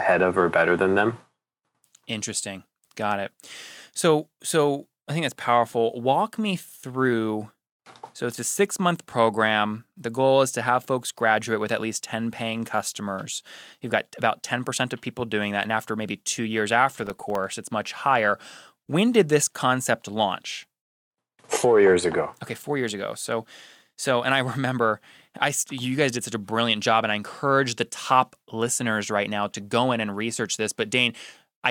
ahead of or better than them. Interesting. Got it. So, so I think that's powerful. Walk me through. So it's a six month program. The goal is to have folks graduate with at least 10 paying customers. You've got about 10% of people doing that. And after maybe two years after the course, it's much higher. When did this concept launch? Four years ago. Okay, four years ago. So, so, and I remember, I you guys did such a brilliant job, and I encourage the top listeners right now to go in and research this. But Dane, I